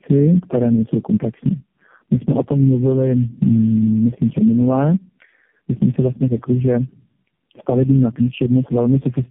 věci, které nejsou komplexní. My jsme o tom mluvili, hm, myslím, před minulé, kdy jsme si vlastně řekli, že Stavět dům na klíč je dnes velmi